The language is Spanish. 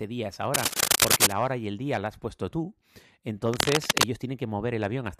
día, esa hora, porque la hora y el día la has puesto tú. Entonces ellos tienen que mover el avión hasta